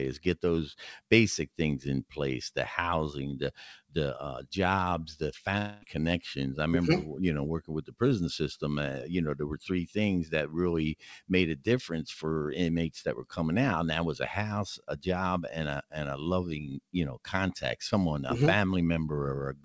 is get those basic things in place, the housing, the, the uh, jobs, the family connections. I remember, mm-hmm. you know, working with the prison system, uh, you know, there were three things that really made a difference for inmates that were coming out. And that was a house, a job, and a, and a loving, you know, contact, someone, a mm-hmm. family family member or a